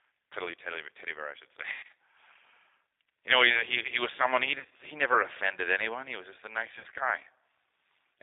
cuddly teddy, teddy bear, I should say. You know, he's a, he, he was someone, he, just, he never offended anyone. He was just the nicest guy.